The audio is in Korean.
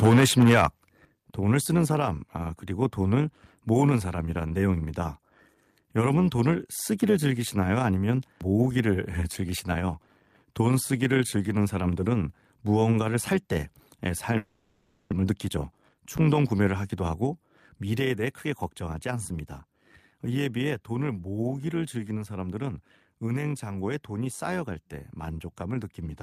돈의 심리학 돈을 쓰는 사람 아, 그리고 돈을 모으는 사람이란 내용입니다 여러분 돈을 쓰기를 즐기시나요 아니면 모으기를 즐기시나요 돈 쓰기를 즐기는 사람들은 무언가를 살 때 삶의 느끼죠 충동 구매를 하기도 하고 미래에 대해 크게 걱정하지 않습니다. 이에 비해 돈을 모으기를 즐기는 사람들은 은행 잔고에 돈이 쌓여갈 때 만족감을 느낍니다.